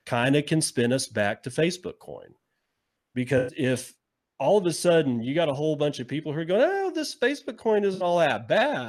kind of can spin us back to Facebook coin. Because if all of a sudden you got a whole bunch of people who are going, oh, this Facebook coin isn't all that bad.